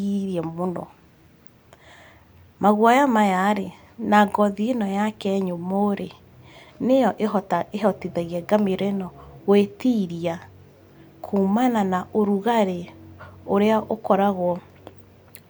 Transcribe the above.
mũno. Maguoya maya-rĩ, na ngothi ĩno yake nyũmũ-rĩ, nĩyo ĩhotithagia ngamĩra ĩno gwĩtiria kumana na ũrugarĩ ũrĩa ũkoragwo